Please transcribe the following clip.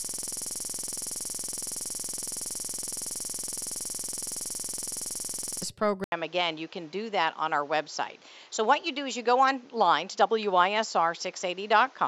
this program again, you can do that on our website. So, what you do is you go online to WISR680.com.